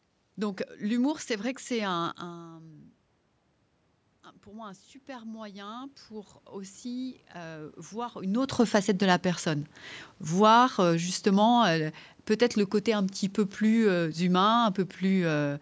Donc l'humour, c'est vrai que c'est un pour moi un super moyen pour aussi euh, voir une autre facette de la personne, voir euh, justement euh, peut-être le côté un petit peu plus humain, un peu plus